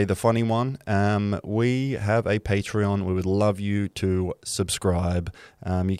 the funny one. Um, we have a Patreon. We would love you to subscribe. Um, you